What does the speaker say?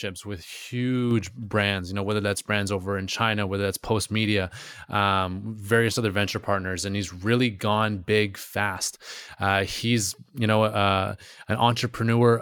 with huge brands, you know, whether that's brands over in China, whether that's Postmedia, um, various other venture partners, and he's really gone big fast. Uh, he's, you know, uh, an entrepreneur